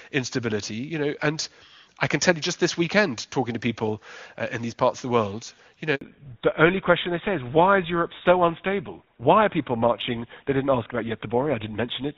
instability, you know. And I can tell you just this weekend, talking to people uh, in these parts of the world, you know, the only question they say is, why is Europe so unstable? Why are people marching? They didn't ask about Göteborg, I didn't mention it,